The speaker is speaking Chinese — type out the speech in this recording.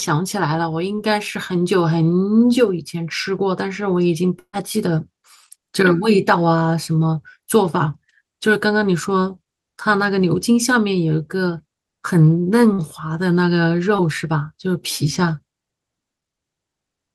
想起来了，我应该是很久很久以前吃过，但是我已经不大记得就是味道啊，什么做法。就是刚刚你说它那个牛筋下面有一个很嫩滑的那个肉是吧？就是皮下，